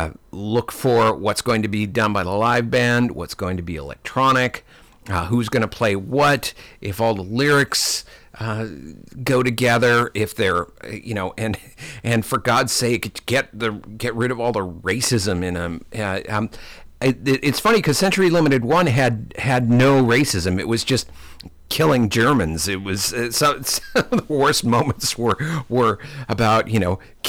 look for what's going to be done by the live band, what's going to be electronic, uh, who's going to play what, if all the lyrics uh, go together if they're you know and and for God's sake get the get rid of all the racism in them. Uh, um, it, it's funny because Century Limited One had had no racism. It was just killing Germans. It was uh, some, some, of the worst moments were were about you know